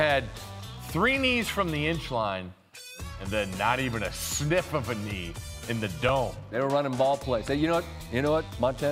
had three knees from the inch line, and then not even a sniff of a knee in the dome. They were running ball plays. Hey, you know what? You know what Montana